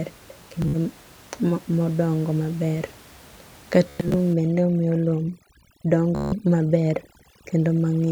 kendo modongo maber. Kata lum bende omiyo lum dongo maber kendo mang'ich